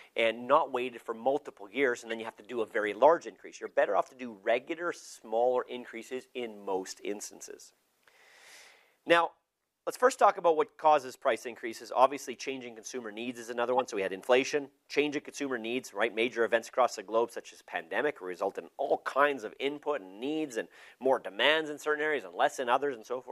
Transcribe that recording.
and not waited for multiple years and then you have to do a very large increase. You're better off to do regular, smaller increases in most instances. Now, Let's first talk about what causes price increases. Obviously, changing consumer needs is another one. So we had inflation, change in consumer needs, right? Major events across the globe, such as pandemic, result in all kinds of input and needs and more demands in certain areas and less in others and so